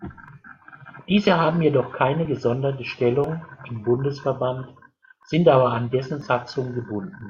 Diese haben jedoch keine gesonderte Stellung im Bundesverband, sind aber an dessen Satzung gebunden.